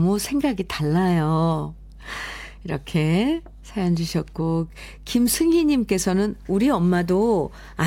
생각이 달라요. 이렇게 사연 주셨고, 김승희님께서는 우리 엄마도